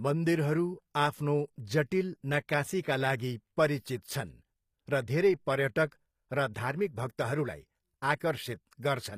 मन्दिरहरू आफ्नो जटिल नक्कासीका लागि परिचित छन् र धेरै पर्यटक र धार्मिक भक्तहरूलाई आकर्षित गर्छन्।